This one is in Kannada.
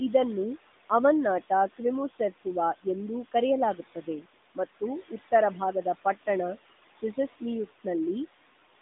ಇದನ್ನು ಅವನ್ನಾಟ ಕ್ವಿಮುಸ್ಸೆರ್ಸುವಾ ಎಂದೂ ಕರೆಯಲಾಗುತ್ತದೆ ಮತ್ತು ಉತ್ತರ ಭಾಗದ ಪಟ್ಟಣ ಸಿಸಿಸ್ಮಿಯುಟ್ನಲ್ಲಿ